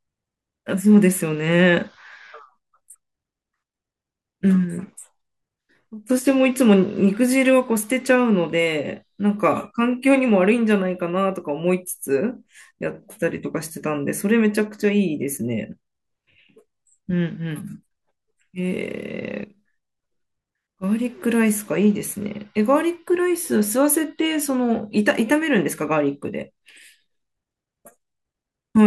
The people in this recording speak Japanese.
あそうですよね。うん。私もいつも肉汁はこう捨てちゃうので、なんんか環境にも悪いんじゃないかなとか思いつつやってたりとかしてたんで、それめちゃくちゃいいですね。うんうん。えー、ガーリックライスか、いいですね。え、ガーリックライス吸わせて、その、いた、炒めるんですか、ガーリックで。は